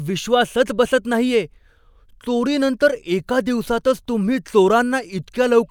विश्वासच बसत नाहीये. चोरीनंतर एका दिवसातच तुम्ही चोरांना इतक्या लवकर